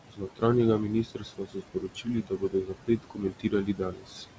Z notranjega ministrstva so sporočili, da bodo zaplet komentirali danes.